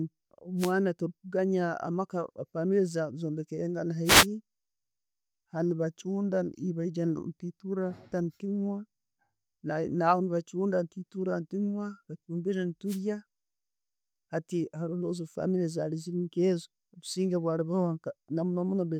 omwana toliganya amaka, families zombekere hai na hai, hanu ne'bachunda, neibajja nempitura otuta netunywa, nabo ne'bachunda netutura ne'tunywa, bachumbire ne'tulya hati haro nezo family zali nkenzo, obusinge.